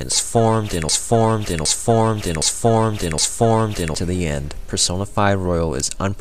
transformed and to the end, Persona 5 Royal is